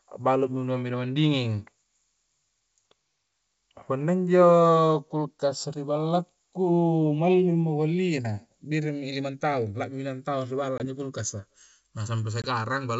A' balu punna meninumang dinging punna ninjo kulkasa ri ballaku mallingmi guhallia biringmi lima tahung la'minahang tahun ri balla injo kulkasa a nasaba sampai sekarang